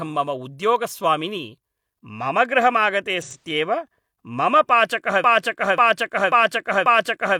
मम उद्योगस्वामिनि मम गृहमागते सत्येव मम पाचकः